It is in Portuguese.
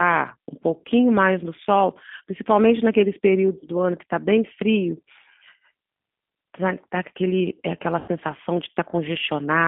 ficar um pouquinho mais no sol, principalmente naqueles períodos do ano que está bem frio, tá, tá aquele, é aquela sensação de estar tá congestionada,